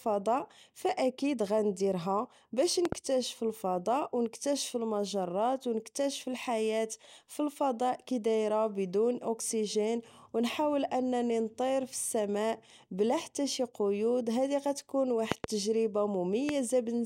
الفضاء فأكيد غنديرها باش نكتاشف الفضاء أو نكتاشف المجرات أو نكتاشف الحياة فالفضاء كيديرة بدون أوكسيجين أو نحاول أنني نطير فالسماء بلى حتى شي قيود هادي غتكون واحد التجربة مميزة